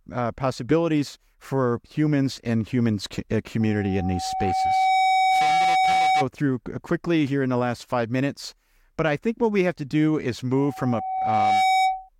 uh, possibilities for humans and humans co- uh, community in these spaces. So I'm going to kind of go through uh, quickly here in the last five minutes but I think what we have to do is move from a um,